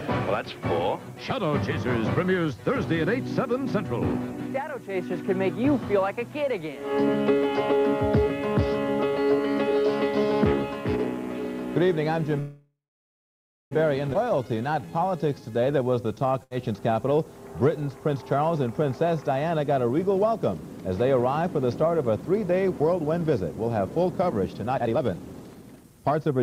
Well, that's four. Shadow Chasers premieres Thursday at 8, 7 Central. Shadow Chasers can make you feel like a kid again. Good evening, I'm Jim Barry. In the royalty, not politics today, that was the talk nation's capital. Britain's Prince Charles and Princess Diana got a regal welcome as they arrive for the start of a three-day whirlwind visit. We'll have full coverage tonight at 11. Parts of